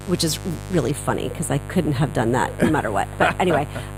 which is really funny because I couldn't have done that no matter what. But anyway,